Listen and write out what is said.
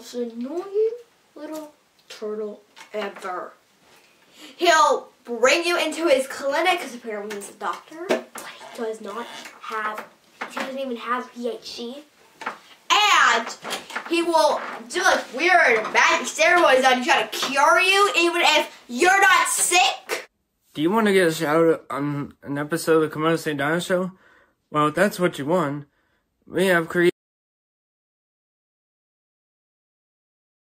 most annoying little turtle ever. He'll bring you into his clinic because apparently he's a doctor, but he does not have, he doesn't even have PhD. And he will do like weird magic steroids on you, try to cure you, even if you're not sick. Do you want to get a shout out on an episode of Komodo Sam Dino Show? Well, if that's what you want, we have created